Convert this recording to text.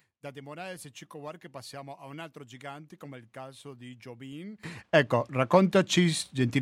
da De Moraes e Chico Buarque passiamo a un altro gigante come il caso di Jobin. Ecco, raccontaci